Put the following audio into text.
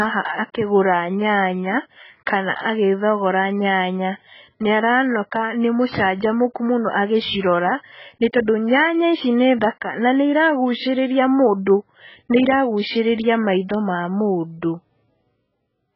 haha akĩgũra nyanya, kana agĩthogora nyanya, nĩaroneka nĩ mũanjamũku mũno agĩcirora, nĩtondũ, nyanya ici nĩ thaka na nĩiragucĩrĩria mũndũ, nĩiragucĩrĩria maitho ma mũndũ.